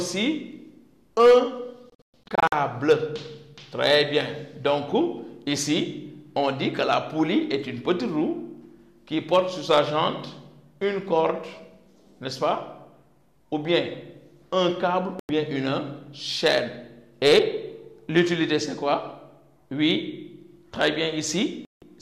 aussi un câble. Très bien. Donc, ici, on dit que la poulie est une petite roue qui porte sur sa jante une corde, n'est-ce pas Ou bien un câble ou bien une chaîne. Et l'utilité, c'est quoi Oui, très bien ici,